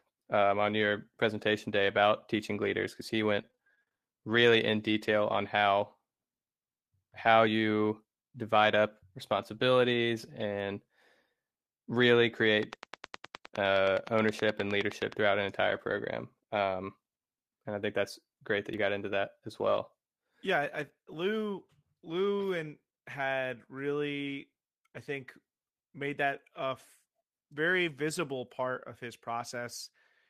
um, on your presentation day about teaching leaders, because he went really in detail on how how you divide up responsibilities and really create uh, ownership and leadership throughout an entire program. Um, and I think that's great that you got into that as well. Yeah, I, Lou Lou and had really, I think, made that a f- very visible part of his process